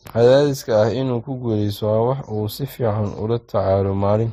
Cadaadiska ah inuu ku guuleysto waa wax uu si fiican ula tacaalo maalin